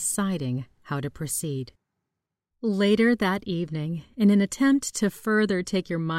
deciding how to proceed. Later that evening, in an attempt to further take your mind